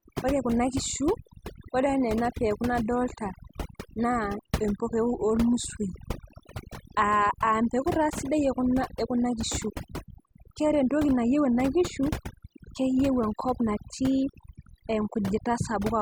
ore kuna kishu. ore anaa ena eku nadoolta, naa empeku olnusui, aa empeku taa sidai ena ekuna kishu, keeta entoki nayieu kuna kisu, keyieu enkop natii enkujita sapuk